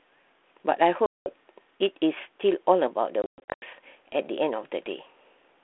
but I hope IT is still all about the workers at the end of the day